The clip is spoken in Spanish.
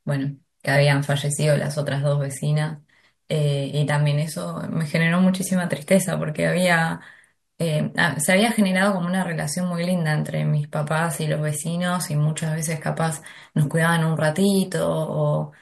bueno, que habían fallecido las otras dos vecinas. Eh, y también eso me generó muchísima tristeza porque había, eh, ah, se había generado como una relación muy linda entre mis papás y los vecinos y muchas veces capaz nos cuidaban un ratito o,